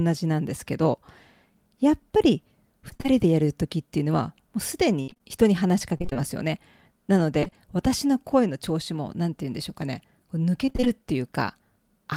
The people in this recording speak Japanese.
じなんですけど、やっぱり2人でやる時っていうのはもうすでに人に話しかけてますよねなので私の声の調子も何て言うんでしょうかね抜けてるっていうか